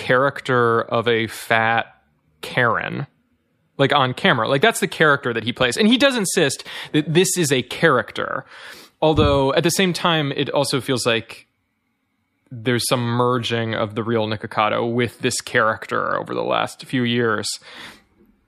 character of a fat Karen like on camera. Like that's the character that he plays. And he does insist that this is a character. Although at the same time it also feels like there's some merging of the real Nikocado with this character over the last few years.